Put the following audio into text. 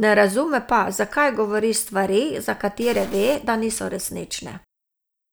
Ne razume pa, zakaj govori stvari, za katere ve, da niso resnične.